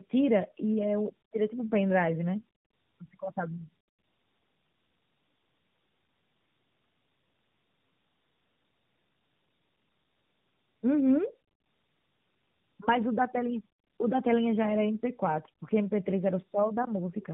tira e é, o, ele é tipo um pendrive, né? Você coloca a música. Uhum, mas o da telinha, o da telinha já era MP4, porque MP3 era o sol da música.